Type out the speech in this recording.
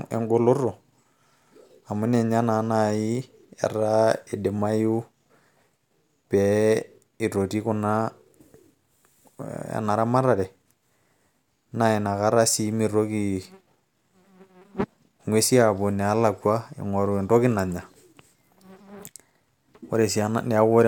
egoloto, amu ninye na nai idimayu pee itotii kuna enaramatare, na inakata si mitoki ing'uesi apuo neelakwa ing'oru entoki nanya. Ore si ena neeku ore